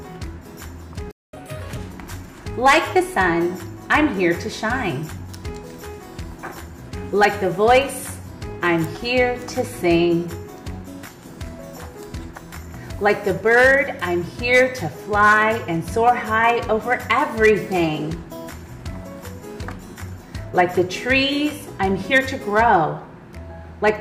Like the sun, I'm here to shine. Like the voice, I'm here to sing. Like the bird, I'm here to fly and soar high over everything. Like the trees, I'm here to grow. Like